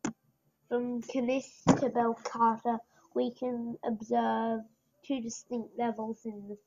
From Khniss to Bekalta we can observe two distinct levels in the